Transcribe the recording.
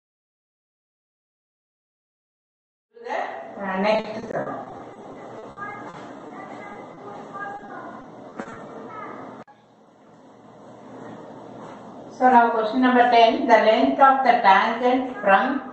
வந்து கரெக்ட் ஆன்சர்னு அர்த்தம் we do the next sum So now question number 10, the length of the tangent from